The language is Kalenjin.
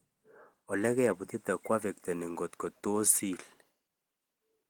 Olikeputite koaffectani ngotkotos iil